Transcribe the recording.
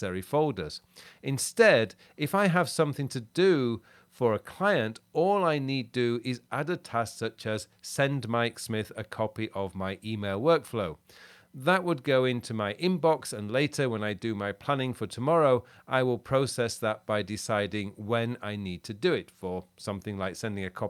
folders. Instead, if I have something to do for a client, all I need do is add a task such as send Mike Smith a copy of my email workflow. That would go into my inbox, and later, when I do my planning for tomorrow, I will process that by deciding when I need to do it. For something like sending a copy